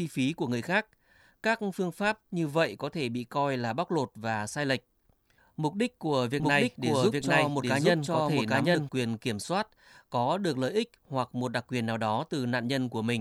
phí của người khác, các phương pháp như vậy có thể bị coi là bóc lột và sai lệch. Mục đích của việc này để giúp cho một cá nhân có thể nắm được quyền kiểm soát, có được lợi ích hoặc một đặc quyền nào đó từ nạn nhân của mình